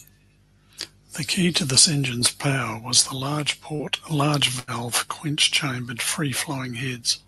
The key to this engine's power was the large-port, large-valve, quench-chambered, free-flowing heads.